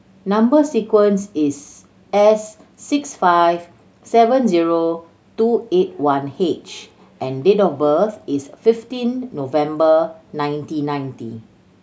number sequence is S six five seven zero two eight one H and date of birth is fifteen November nineteen ninety